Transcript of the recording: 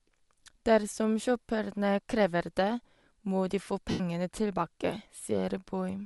- Dersom kjøperne krever det, må de få pengene tilbake , sier Boym.